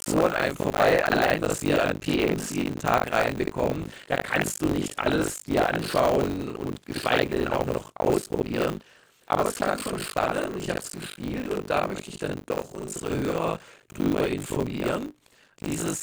so an einem vorbei. Allein was wir an PMs jeden Tag reinbekommen, da kannst du nicht alles dir anschauen und geschweige denn auch noch ausprobieren. Aber es klang schon spannend und ich habe es gespielt und da möchte ich dann doch unsere Hörer drüber informieren. Dieses